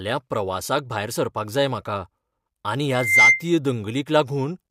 फाल्यां प्रवासाक भायर सरपाक जाय म्हाका आनी ह्या जातीय दंगलींक लागून